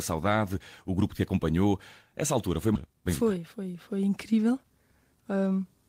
Saudade, o grupo que te acompanhou. Essa altura foi uma Foi, foi, foi incrível. Um,